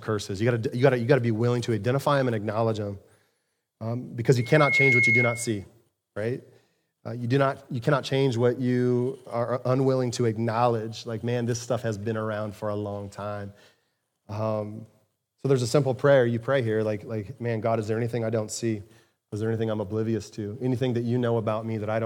curses. You got to you to you be willing to identify them and acknowledge them, um, because you cannot change what you do not see, right? Uh, you do not you cannot change what you are unwilling to acknowledge. Like, man, this stuff has been around for a long time. Um, so there's a simple prayer you pray here, like like man, God, is there anything I don't see? Is there anything I'm oblivious to? Anything that you know about me that I